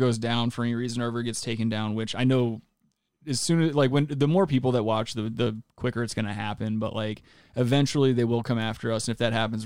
goes down for any reason or ever gets taken down, which I know as soon as like when the more people that watch the the quicker it's going to happen but like eventually they will come after us and if that happens